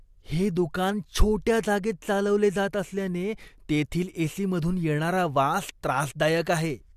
हे दुकान छोट्या जागेत चालवले जात असल्याने तेथील एसी मधून येणारा वास त्रासदायक आहे.